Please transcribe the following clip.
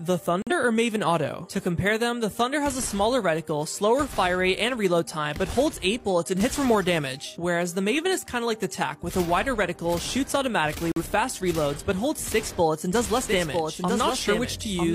the Thunder or Maven Auto? To compare them, the Thunder has a smaller reticle, slower fire rate and reload time, but holds 8 bullets and hits for more damage, whereas the Maven is kinda like the TAC with a wider reticle, shoots automatically fast reloads, but holds 6 bullets and does less damage. I'm not sure which to use,